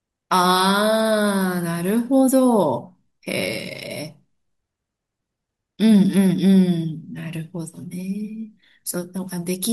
あー、なるほど。へえ。うん、うん、うん。なるほどね。そう、なんかで